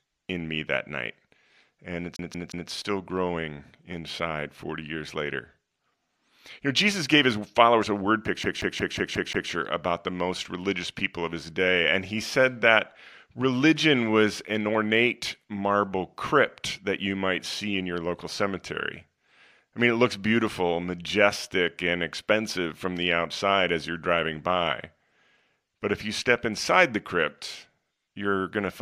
in me that night and it's still growing inside 40 years later. You know, Jesus gave his followers a word picture about the most religious people of his day, and he said that religion was an ornate marble crypt that you might see in your local cemetery. I mean, it looks beautiful, majestic, and expensive from the outside as you're driving by. But if you step inside the crypt, you're going to